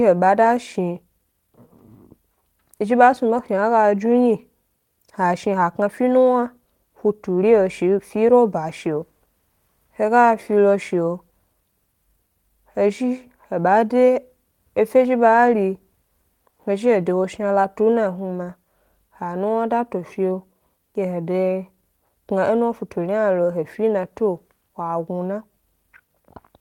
he ba da shni, zhi ba snu be shna ga jnu nyi, ha shni ha kna fi nuwna futuri lo fi roba shio, he ga fi lo shio, he zhi he ba ɗe, efe zhi ba ri he zhi he de wo shna la tu na kuma, ha nuwna da to fio, ke he ɗe kna e nuwna futuri hna lo he fi e natuo, wa gnuna,